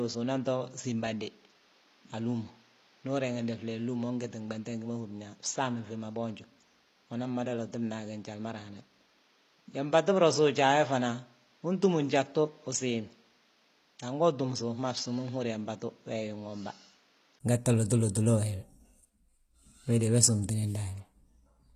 unan to símbande a lúumo. Ndu ureeŋdi flee lúmmo ugiti gmenten gi ma húrn yaa, fsamin fi ma boonju. Unan mada loti bnaage njali ma raa nan. Iyoo, mbatu biros ujaa we fana, win túm gjagtu usiim, dango utúm suuf ma a bsúm unhúri yaa, mbatu wee wi nwomba. Ngette lotu lotuloo wi, we de we súmtini ndaani.